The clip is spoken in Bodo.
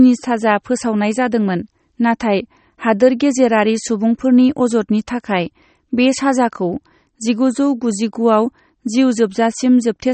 साजा फोसावनाय जादोंमोन, नाथाय हादोर गेजेरारि सुबुंफोरनि अजदनि थाखाय, बे साजाखौ जिगुजौ गुजिगुआव जिउ जोबसासिम